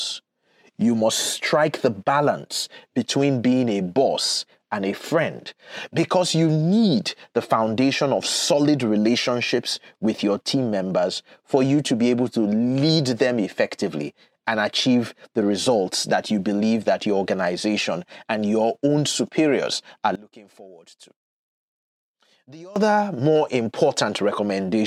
You must strike the balance between being a boss and a friend because you need the foundation of solid relationships with your team members for you to be able to lead them effectively and achieve the results that you believe that your organization and your own superiors are looking forward to. The other more important recommendation